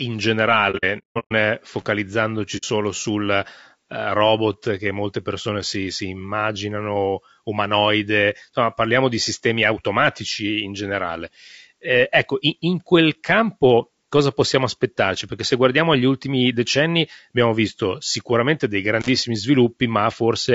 in generale, non eh, focalizzandoci solo sul uh, robot che molte persone si, si, immaginano, umanoide, insomma parliamo di sistemi automatici in generale. Eh, ecco, in, in quel campo cosa possiamo aspettarci? Perché se guardiamo agli ultimi decenni abbiamo visto sicuramente dei grandissimi sviluppi, ma forse